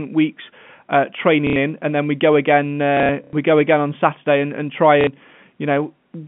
week's uh, training in, and then we go again. Uh, we go again on Saturday and, and try and you know